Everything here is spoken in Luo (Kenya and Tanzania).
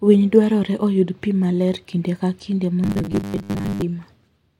Winy dwarore oyud pi maler kinde ka kinde mondo gibed mangima.